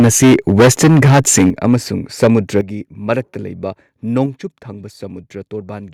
ꯑꯁꯤ ꯋꯦꯁꯇꯔꯟ ꯘꯥꯠꯁꯤꯡ ꯑꯃꯁꯨꯡ ꯁꯃꯨꯗ꯭ꯔꯒꯤ ꯃꯔꯛꯇ ꯂꯩꯕ ꯅꯣꯡꯆꯨꯞ ꯊꯪꯕ ꯁꯃꯨꯗ꯭ꯔ ꯇꯣꯔꯕꯥꯟꯒꯤ